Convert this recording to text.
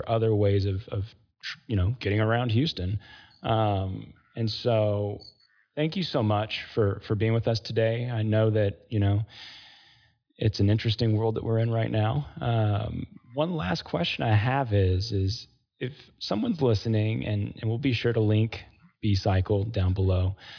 other ways of, of you know, getting around Houston. Um, and so thank you so much for for being with us today. I know that you know it's an interesting world that we're in right now. Um, one last question I have is is if someone's listening, and, and we'll be sure to link BCycle down below,